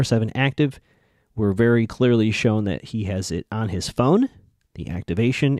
7 active we're very clearly shown that he has it on his phone, the activation